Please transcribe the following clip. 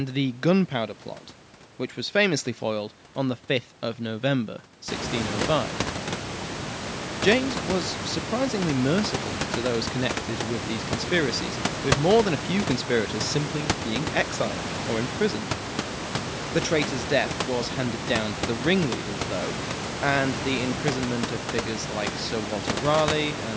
the gunpowder plot, which was famously foiled on the 5th of November 1605. James was surprisingly merciful to those connected with these conspiracies, with more than a few conspirators simply being exiled or imprisoned. The traitor's death was handed down for the ringleaders, though, and the imprisonment of figures like Sir Walter Raleigh and